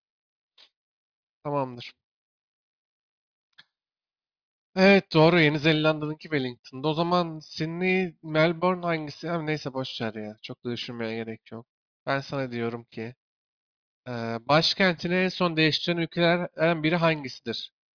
Tamamdır. Evet doğru Yeni Zelanda'nınki Wellington'da. O zaman Sydney, Melbourne hangisi? Hem neyse boş ver ya. Çok da düşünmeye gerek yok. Ben sana diyorum ki eee, başkentini en son değiştiren ülkelerden biri hangisidir?